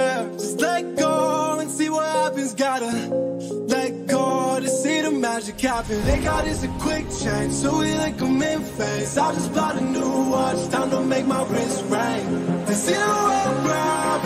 swear. Just let go and see what happens. Gotta let go to see the magic happen. They got this a quick change, so we like a in phase. I just bought a new watch, time to make my wrist ring. They see the real